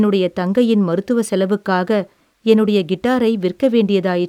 என்னுடைய தங்கையின் மருத்துவச் செலவுக்காக என்னுடைய கிட்டாரை விற்க வேண்டியதாயிற்று.